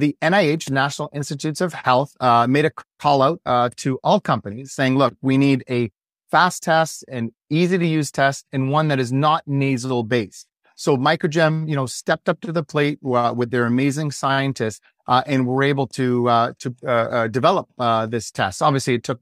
the NIH, National Institutes of Health, uh, made a call out to all companies saying, look, we need a fast test, an easy to use test, and one that is not nasal based. So Microgem, you know, stepped up to the plate with their amazing scientists uh, and were able to uh, to uh, develop this test. Obviously, it took